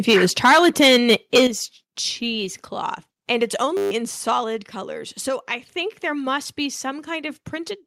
confused. Tarlatan is cheesecloth and it's only in solid colors. So I think there must be some kind of printed